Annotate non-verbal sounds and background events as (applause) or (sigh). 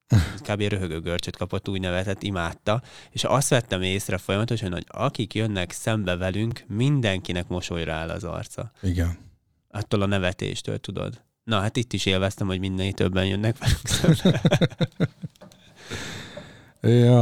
(laughs) kb. röhögő görcsöt kapott, úgy nevetett, imádta, és azt vettem észre folyamatosan, hogy akik jönnek szembe velünk, mindenkinek mosolyra áll az arca. Igen. Attól a nevetéstől, tudod. Na, hát itt is élveztem, hogy minden többen jönnek velünk szembe. (laughs)